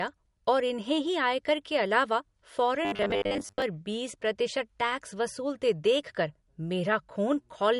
और इन्हें ही आयकर के अलावा फॉरेन रेमिटेंस पर बीस प्रतिशत टैक्स वसूलते देखकर मेरा ख़ून खौलने